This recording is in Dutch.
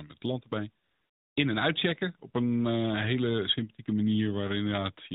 met het land erbij. In- en uitchecken op een hele sympathieke manier, waarin inderdaad